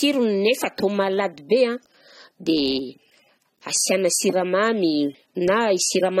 sirony nefa atao malady be dia asiana siramamy na i siramamy